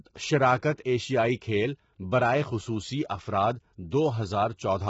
شراکت ایشیائی کھیل برائے خصوصی افراد دو ہزار چودہ.